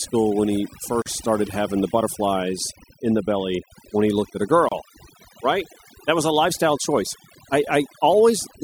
school when he first started having the butterflies in the belly when he looked at a girl, right? That was a lifestyle choice. I, I always